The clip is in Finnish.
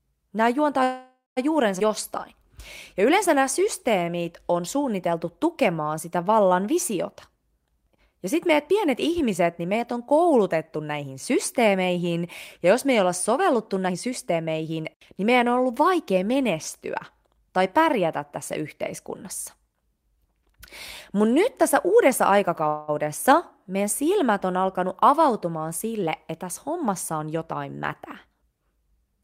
Nämä juontaa juurensa jostain. Ja yleensä nämä systeemit on suunniteltu tukemaan sitä vallan visiota. Ja sitten meidät pienet ihmiset, niin meidät on koulutettu näihin systeemeihin, ja jos me ei olla sovelluttu näihin systeemeihin, niin meidän on ollut vaikea menestyä tai pärjätä tässä yhteiskunnassa. Mun nyt tässä uudessa aikakaudessa meidän silmät on alkanut avautumaan sille, että tässä hommassa on jotain mätää.